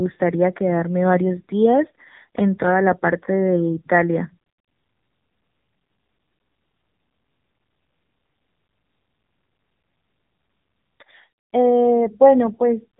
gustaría quedarme varios días en toda la parte de Italia. Eh, bueno, pues